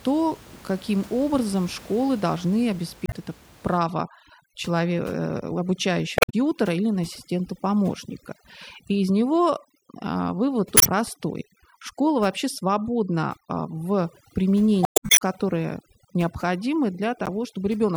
то, каким образом школы должны обеспечивать вот это право человека, э, обучающегося тьютера или на ассистента-помощника. И из него а, вывод простой. Школа вообще свободна в применении которые необходимы для того, чтобы ребенок